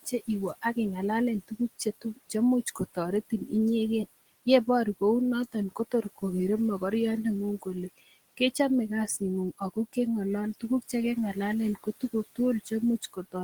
iwe ak ingalalen tukuk che much kotoretin inyeken, yeboru kou notok kotor kokere mokoryondengung kole kechome kasingung ako tukuk che kengalalen ko tukuk tugul chemuch kotoret